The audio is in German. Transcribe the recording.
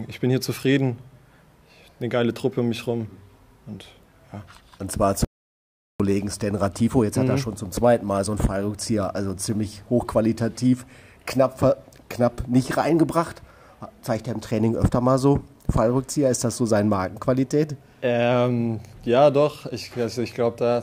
ich bin hier zufrieden. Eine geile Truppe um mich rum und und zwar zu Mannschaftskollegen Sten Ratifo. Jetzt mhm. hat er mhm. schon zum zweiten Mal so einen Fallrückzieher, also ziemlich hochqualitativ, knapp, knapp nicht reingebracht. Zeigt er im Training öfter mal so. Fallrückzieher, ist das so seine Markenqualität? Ähm, ja, doch. Ich, also ich glaube, da